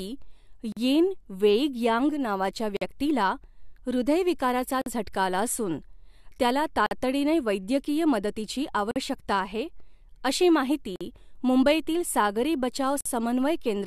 यिन Weiyang नावाच्या व्यक्तीला हृदयविकाराचा झटका आला असून त्याला तातडीने वैद्यकीय मदतीची आवश्यकता आहे, अशी माहिती मुंबईतील सागरी बचाव समन्वय